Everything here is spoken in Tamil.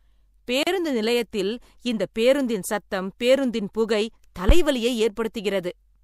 பேருந்து நிலையத்தில் இந்த பேருந்தின் சத்தம் பேருந்தின் புகை தலை வலியை ஏற்படுத்துகிறது.